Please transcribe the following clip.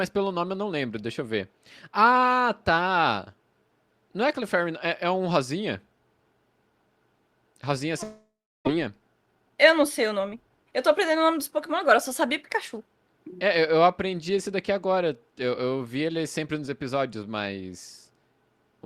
mas pelo nome eu não lembro. Deixa eu ver. Ah, tá. Não é Clefairy, é, é um rosinha? Rosinha assim orelhinhas? Eu não sei o nome. Eu tô aprendendo o nome dos Pokémon agora, eu só sabia Pikachu. É, eu, eu aprendi esse daqui agora. Eu, eu, vi ele sempre nos episódios, mas.